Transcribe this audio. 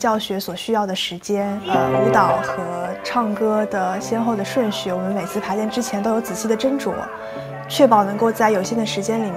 教学所需要的时间，呃，舞蹈和唱歌的先后的顺序，我们每次排练之前都有仔细的斟酌，确保能够在有限的时间里